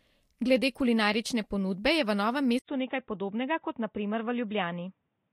Glede kulinarične ponudbe je v Novem mestu nekaj podobnega kot na primer v Ljubljani.